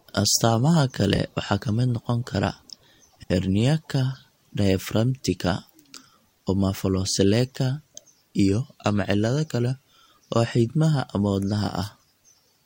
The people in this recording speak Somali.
Astaamaha kale waxaa ka mid noqon kara herniaka diaphragmaticka, omphaloceleka, iyo/ama cillado kale oo xiidmaha ama wadnaha ah.